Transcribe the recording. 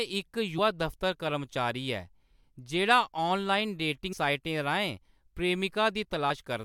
इक युवा दफतर कर्मचारी ऐ जेह्‌‌ड़ा ऑनलाइन डेटिंग साइटें राहें प्रेमिका दी तलाश